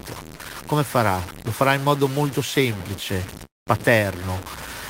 come farà? Lo farà in modo molto semplice, paterno,